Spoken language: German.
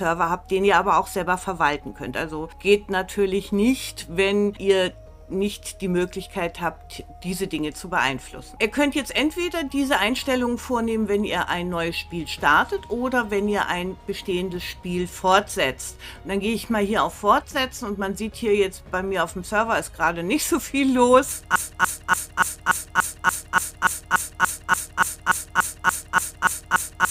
Server habt, den ihr aber auch selber verwalten könnt. Also geht natürlich nicht, wenn ihr nicht die Möglichkeit habt, diese Dinge zu beeinflussen. Ihr könnt jetzt entweder diese Einstellungen vornehmen, wenn ihr ein neues Spiel startet oder wenn ihr ein bestehendes Spiel fortsetzt. Und dann gehe ich mal hier auf Fortsetzen und man sieht hier jetzt bei mir auf dem Server ist gerade nicht so viel los,